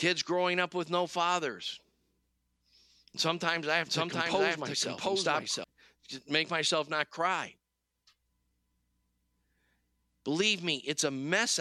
kids growing up with no fathers. Sometimes I have to compose myself and stop, make myself not cry. Believe me, it's a mess